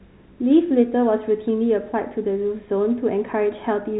leaf litter was routinely applied to the root zone to encourage healthy